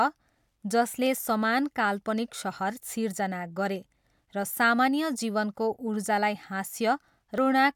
जसले समान काल्पनिक सहर सिर्जना गरे र सामान्य जीवनको ऊर्जालाई हास्य करुणाका